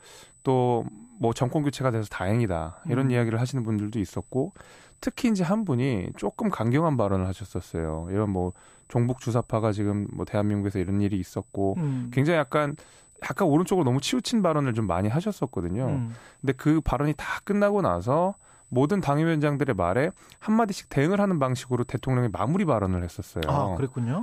또 뭐 정권 교체가 돼서 다행이다 이런 음. 이야기를 하시는 분들도 있었고 특히 이제 한 분이 조금 강경한 발언을 하셨었어요. 이런 뭐 종북 주사파가 지금 뭐 대한민국에서 이런 일이 있었고 음. 굉장히 약간 약간 오른쪽으로 너무 치우친 발언을 좀 많이 하셨었거든요. 음. 근데 그 발언이 다 끝나고 나서 모든 당위원장들의 말에 한마디씩 대응을 하는 방식으로 대통령이 마무리 발언을 했었어요. 아, 그랬군요.